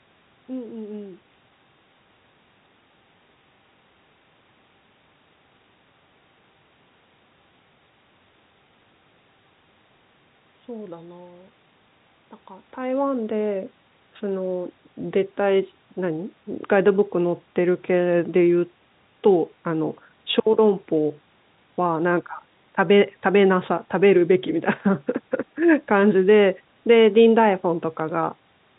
うんうんうん、そうだな。なんか台湾で、その、絶対、何ガイドブック載ってる系で言うと、あの、小籠包はなんか、食べ、食べなさ、食べるべきみたいな 感じで、で、ディンダイフォンとかが、